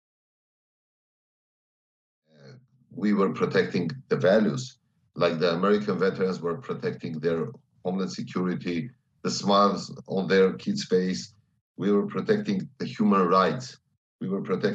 values, uh, we were protecting the values, like the American veterans were protecting their homeland security, the smiles on their kids' face. We were protecting the human rights. We were protecting